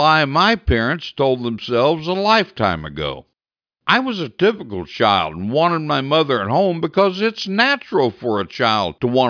lie my parents told themselves a lifetime ago. I was a typical child and wanted my mother at home because it's natural for a child to want